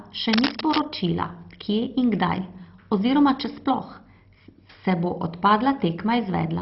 še ni sporočila, kje in kdaj, oziroma če sploh, se bo odpadla tekma izvedla.